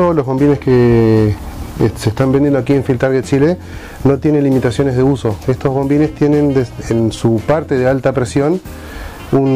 los bombines que eh, se están vendiendo aquí en Filtarget Chile no tienen limitaciones de uso. Estos bombines tienen en su parte de alta presión un